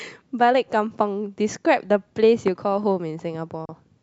balik kampung describe the place you call home in Singapore